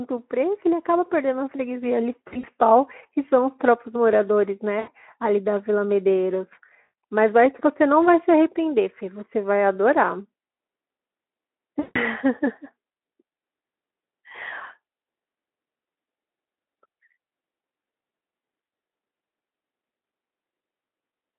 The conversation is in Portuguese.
o preço, ele acaba perdendo a freguesia ali principal, que são os próprios moradores, né? Ali da Vila Medeiros. Mas vai que você não vai se arrepender, Fê. Você vai adorar.